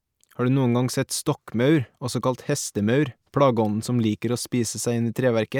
Har du noen gang sett stokkmaur, også kalt hestemaur, plageånden som liker å spise seg inn i treverket?